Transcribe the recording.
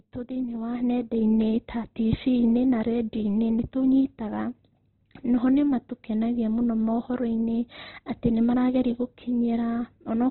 rwitũ thĩinĩ wa nenda-inĩ ta TV-inĩ na redio-inĩ, nĩ tũnyitaga. Na o ho nĩ matũkenagia mũno mohoro-inĩ atĩ nĩ marageria gũkinyĩra ona